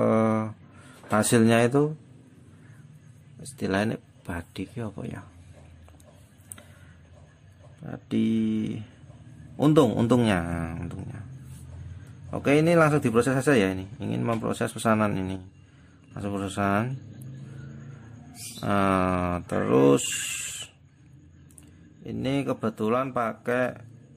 uh, hasilnya itu istilahnya badi apa ya badi untung untungnya untungnya oke ini langsung diproses saja ya ini ingin memproses pesanan ini langsung perusahaan uh, terus ini kebetulan pakai